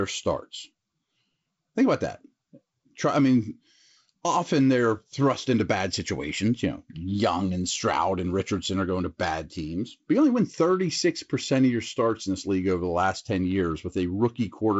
starts. Think about that. Try, I mean, often they're thrust into bad situations. You know, Young and Stroud and Richardson are going to bad teams. But you only win 36% of your starts in this league over the last 10 years with a rookie